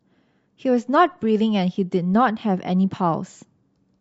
he was not breathing and he did not have any pulse